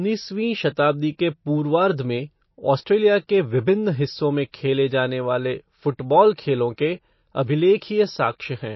उन्नीसवीं शताब्दी के पूर्वार्द्ध में ऑस्ट्रेलिया के विभिन्न हिस्सों में खेले जाने वाले 'फ़ुटबॉल' खेलों के अभिलेखीय साक्ष्य हैं।